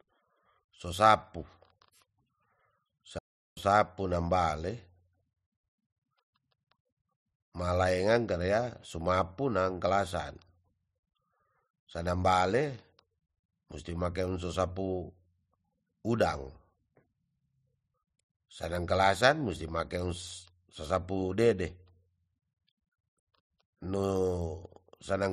Sosapu sama sosapu nambale malaeang karea sumapu nangkalasan sanambale musti makeng sosapu udang sanang kalasan musti makeng sosapu dede no sanang